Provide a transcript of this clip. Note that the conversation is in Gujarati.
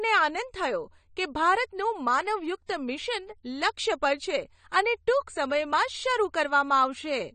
આનંદ થયો કે ભારતનું માનવયુક્ત મિશન લક્ષ્ય પર છે અને ટૂંક સમયમાં શરૂ કરવામાં આવશે.